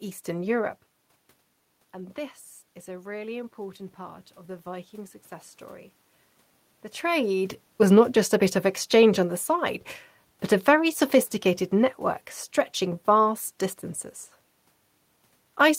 Eastern Europe. And this is a really important part of the Viking success story. The trade was not just a bit of exchange on the side, but a very sophisticated network stretching vast distances. I